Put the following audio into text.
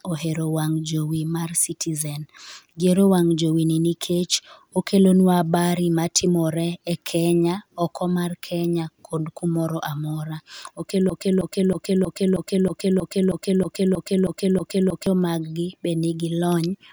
ohero wang jowi mar Citizen. Gihero wang jowini ahinya nikech okelonua habari matimore e Kenya, oko mar Kenya kod kumoro amora. Okelo mag gi be nigi lony